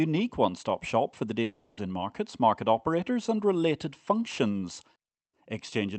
unique one stop shop for the daily in markets, market operators, and related functions. Exchange